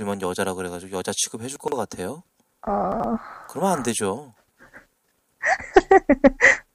여자라 그래가지고 여자 취급 해줄 것 같아요? 아... 그러면 안 되죠.